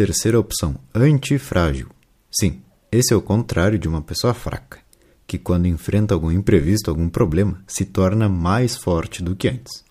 terceira opção, antifrágil. Sim, esse é o contrário de uma pessoa fraca, que quando enfrenta algum imprevisto, algum problema, se torna mais forte do que antes.